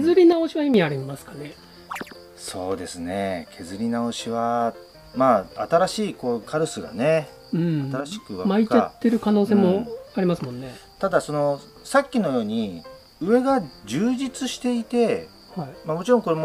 り直しは意味ありますかねそうですね削り直しはまあ新しいこうカルスがね、うん、新しくは巻いちゃってる可能性もありますもんね、うん、ただそのさっきのように上が充実していて、はい、まあ、もちろんこれ